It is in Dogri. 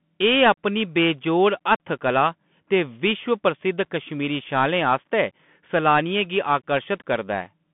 एह्‌‌ अपनी बेजोड़ हत्थ कला ते विश्व प्रसिद्ध कश्मीरी शालें आस्तै सलानियें गी आकर्शत करदा ऐ।